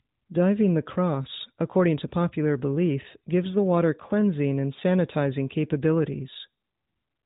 Diving the Cross, according to popular belief gives the water cleansing and sanitizing capabilities.